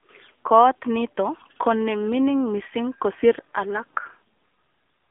koot nito ko ne mining mising kosir alak